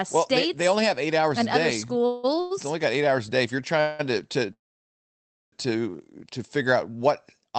well, states. They, they, only have eight hours and a day. Other schools. They only got eight hours a day. If you're trying to to to to figure out what